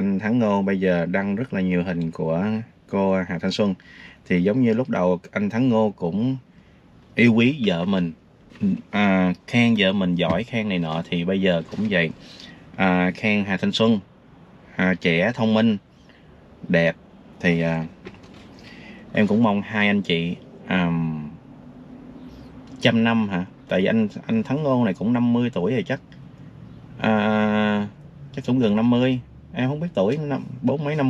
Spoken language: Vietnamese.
anh Thắng Ngô bây giờ đăng rất là nhiều hình của cô Hà Thanh Xuân thì giống như lúc đầu anh Thắng Ngô cũng yêu quý vợ mình à, khen vợ mình giỏi khen này nọ thì bây giờ cũng vậy à, khen Hà Thanh Xuân à, trẻ thông minh đẹp thì à, em cũng mong hai anh chị à, trăm năm hả tại vì anh anh Thắng Ngô này cũng 50 tuổi rồi chắc à, chắc cũng gần 50 em không biết tuổi năm bốn mấy